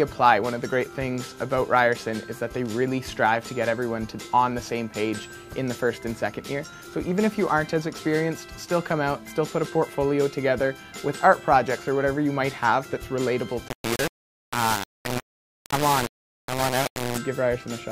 apply. One of the great things about Ryerson is that they really strive to get everyone to on the same page in the first and second year. So even if you aren't as experienced, still come out, still put a portfolio together with art projects or whatever you might have that's relatable to theatre. Uh, and come on, come on out and give Ryerson a shot.